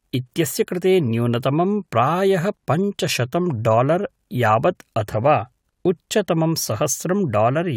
इत्यस्य कृते न्यूनतमं प्रायः पञ्चशतं डालर् यावत् अथवा उच्चतमं सहस्रं डालर्